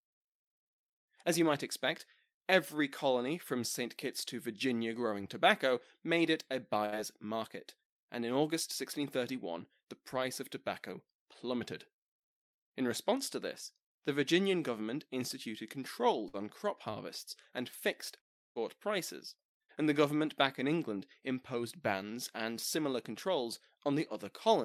As you might expect, every colony from St. Kitts to Virginia growing tobacco made it a buyer's market, and in August 1631 the price of tobacco plummeted. In response to this, the Virginian government instituted controls on crop harvests and fixed export prices, and the government back in England imposed bans and similar controls on the other colonies